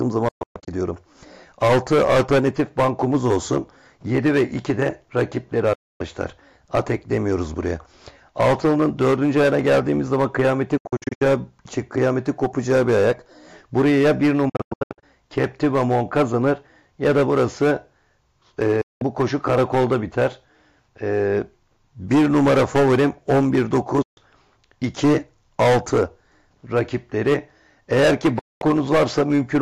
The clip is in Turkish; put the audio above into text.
zaman fark ediyorum. 6 alternatif bankumuz olsun. 7 ve 2 de rakipleri arkadaşlar. At eklemiyoruz buraya. Altının 4. ayına geldiğimiz zaman kıyametin koşacağı, şey, kıyametin kopacağı bir ayak. Buraya ya 1 numaralı Captiva Mon kazanır ya da burası e, bu koşu karakolda biter. E, bir numara favorim 11-9, 2-6 rakipleri. Eğer ki bankonuz varsa mümkün